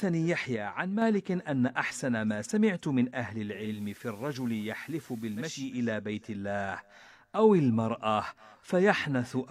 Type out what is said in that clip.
يحيى عن مالك أن أحسن ما سمعت من أهل العلم في الرجل يحلف بالمشي إلى بيت الله أو المرأة فيحنث أو